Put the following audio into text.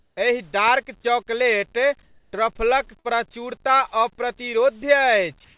एहि dark chocolate ट्रफलक प्रचुरता अप्रतिरोध्य अछि।